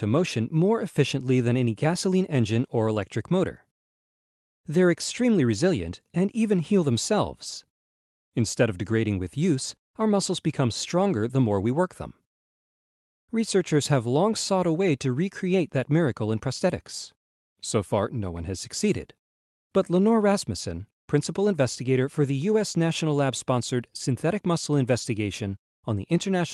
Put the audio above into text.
motion more efficiently than any gasoline engine or electric motor. They're extremely resilient and even heal themselves. Instead of degrading with use, our muscles become stronger the more we work them. Researchers have long sought a way to recreate that miracle in prosthetics. So far, no one has succeeded. But Lenore Rasmussen, principal investigator for the U.S. National Lab sponsored synthetic muscle investigation on the International